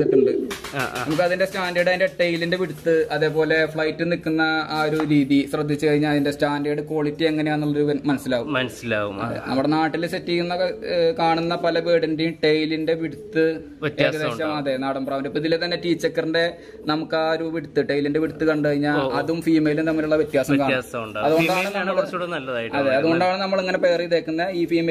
ചെയ്തിട്ടുണ്ട് നമുക്ക് അതിന്റെ സ്റ്റാൻഡേർഡ് അതിന്റെ ടൈലിന്റെ വിടുത്ത് അതേപോലെ ഫ്ലൈറ്റ് നിൽക്കുന്ന ആ ഒരു രീതി ശ്രദ്ധിച്ചു കഴിഞ്ഞാൽ അതിന്റെ സ്റ്റാൻഡേർഡ് ക്വാളിറ്റി എങ്ങനെയാന്നുള്ളൊരു മനസ്സിലാവും മനസ്സിലാവും നമ്മുടെ നാട്ടിൽ സെറ്റ് ചെയ്യുന്ന കാണുന്ന പല ബേർഡിന്റെയും ടൈലിന്റെ വിടുത്ത് ഏകദേശം അതെ നാടൻ പ്രാവിന്റെ ഇപ്പൊ ഇതിലെ തന്നെ ടീച്ചക്കറിന്റെ നമുക്ക് ആ ഒരു വിടുത്ത് ടൈലിന്റെ വിടുത്ത് കണ്ടു കണ്ടു കഴിഞ്ഞാൽ അതും ഫീമെയിലും തമ്മിലുള്ള വ്യത്യാസം അതുകൊണ്ടാണ് അതെ അതുകൊണ്ടാണ് നമ്മൾ ഇങ്ങനെ പെയർ ചെയ്തേക്കുന്നത് ഈ